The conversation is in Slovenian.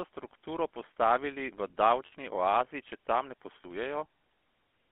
so strukturo postavili v davčni oazi, če tam ne poslujejo?